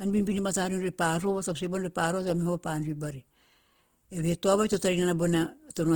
Aan binbin bata rori, orepa rova tavusu vai bona orepa rova, to meha aba paa aan ri bari. Evehe e toa vai to tara inana nana bona too